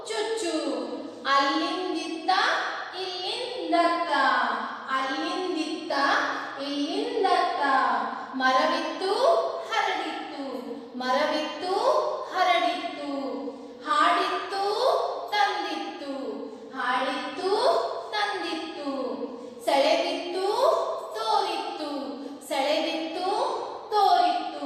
ಮರವಿತ್ತು ಹರಡಿತ್ತು ಮರವಿತ್ತು